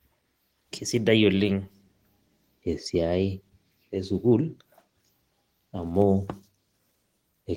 kisidai oleng esiai esukuul, amu